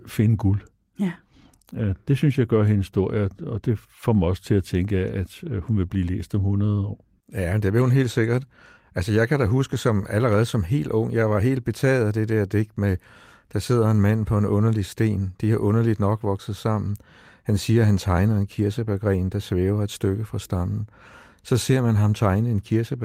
finde guld. Ja. Øh, det synes jeg gør hende stor, og det får mig også til at tænke, at øh, hun vil blive læst om 100 år. Ja, det vil hun helt sikkert. Altså, jeg kan da huske som allerede som helt ung, jeg var helt betaget af det der digt med, der sidder en mand på en underlig sten. De har underligt nok vokset sammen. Han siger, at han tegner en kirsebærgren, der svæver et stykke fra stammen. Så ser man ham tegne en kirsebærgren,